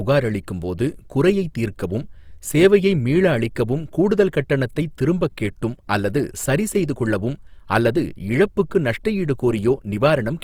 புகார் அளிக்கும்போது குறையைத் தீர்க்கவும் சேவையை மீள அளிக்கவும் கூடுதல் கட்டணத்தை திரும்பக் கேட்டும் அல்லது சரிசெய்து கொள்ளவும் அல்லது இழப்புக்கு நஷ்டஈடு கோரியோ நிவாரணம்